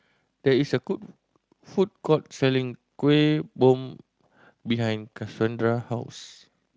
there is a food court selling Kueh Bom behind Cassondra house